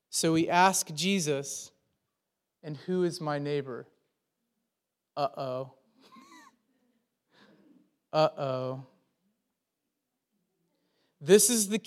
So he asked Jesus, And who is my neighbor? Uh oh. Uh oh. This is the